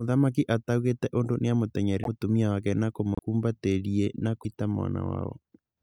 Mũthamaki ataugĩte ũndũ nĩa mũtenyereire mũtumia wake na kũmũkũmbatĩriĩ nakũmũ nyita mwana wao.